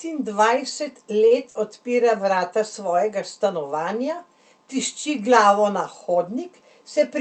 petindvajset let odpira vrata svojega stanovanja, tišči glavo na hodnik, se